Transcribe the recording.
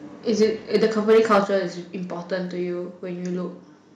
is it the company culture is important to you when you look